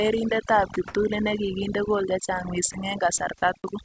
urereniindetap kiptuliit neginde kool chechang' misiing' eng' kasarta tugul